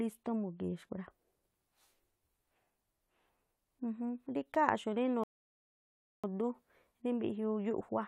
listú mu̱gi̱i̱n xkhui̱ rá. Ujúún rí ikháa̱nꞌxu̱ rí nudú rí mbiꞌjiuu yuꞌjuá,